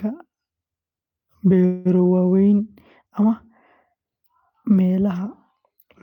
beero waaweyn, ama meelaha